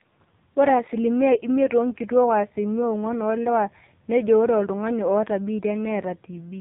ore asilimia imiet oonkituaak o asilimia ong'wan oolewa nejo ore oltung'ani oota biitia neeta tb